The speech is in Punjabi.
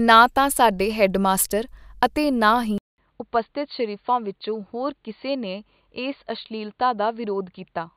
ਨਾ ਤਾਂ ਸਾਡੇ ਹੈਡਮਾਸਟਰ, ਅਤੇ ਨਾ ਹੀ ਉਪਸਥਿਤ ਸ਼ਰੀਫਾਂ ਵਿਚੋਂ ਹੋਰ ਕਿਸੇ ਨੇ ਏਸ ਅਸ਼ਲੀਲਤਾ ਦਾ ਵਿਰੋਧ ਕੀਤਾ.